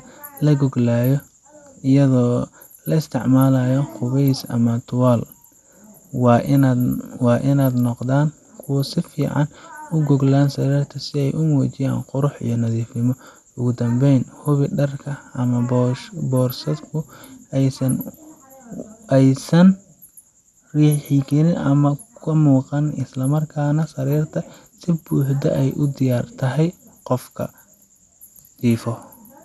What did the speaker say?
kor u qaaddaa niyadda qofka marka uu hurdada galayo ama hurdada ka soo tooso, maadaama ay dareensiiso nadaafad, nadiifnimo iyo daryeel. Nidaaminta sariirta subax kasta, iska saarka wasakhda iyo boodhka, iyo hagaajinta barkimaha iyo gogosha waxay tusinayaan hab nololeed habaysan. Ugu danbeyn hubi ini sarirta si xda diyar ugu tahay qofka jifo.